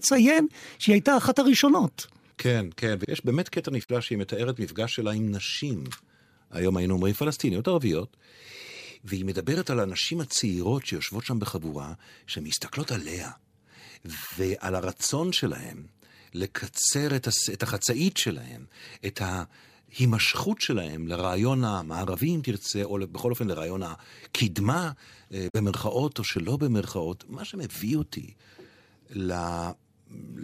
לציין שהיא הייתה אחת הראשונות. כן, כן, ויש באמת קטע נפלא שהיא מתארת מפגש שלה עם נשים, היום היינו אומרים פלסטיניות ערביות. והיא מדברת על הנשים הצעירות שיושבות שם בחבורה, שמסתכלות עליה, ועל הרצון שלהן לקצר את, הס... את החצאית שלהן, את ה... הימשכות שלהם לרעיון המערבי, אם תרצה, או בכל אופן לרעיון הקדמה, אה, במרכאות או שלא במרכאות, מה שמביא אותי ל...